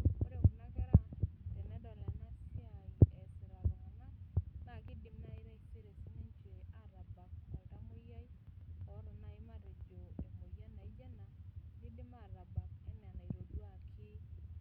ore kuna kera tenedol ena siai eesita iltunganak, naa kidim naaji sii ninche taisere aatabak oltamoyiai. oota naaji matejo emoyian naijo ena. neidim aatabak matejo itoduaki